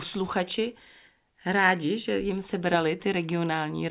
posluchači rádi, že jim sebrali ty regionální